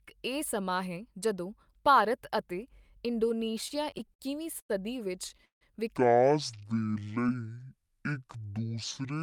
ਇਹ ਸਮਾਂ ਹੈ ਜਦੋਂ ਭਾਰਤ ਅਤੇ ਇੰਡੋਨੇਸ਼ੀਆ ਇੱਕੀਵੀਂ ਸਦੀ ਵਿੱਚ ਵਿਕਾਸ ਦੇ ਲਈ ਇੱਕ ਦੂਸਰੇ ਦੇ ਨਾਲ